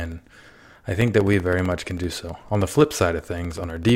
And I think that we very much can do so. On the flip side of things, on our